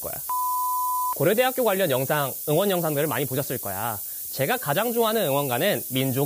거야. 고려대학교 관련 영상, 응원 영상들을 많이 보셨을 거야. 제가 가장 좋아하는 응원가는 민족의